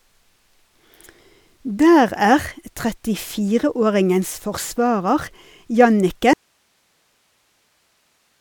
Der er 34-åringens forsvarer Jannicke